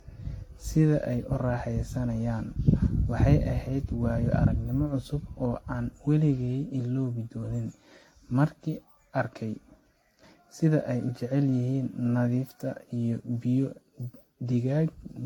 sida ay u raaxeysanayaan. Waxay ahayd waayo aragnimo cusub oo aan weligay illoobi doonin. Markii aan arkay sida ay u jecel yihiin nadiifta iyo biyo dhigashada,